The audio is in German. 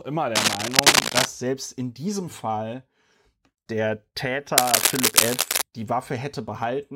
immer der Meinung, dass selbst in diesem Fall der Täter Philipp F. die Waffe hätte behalten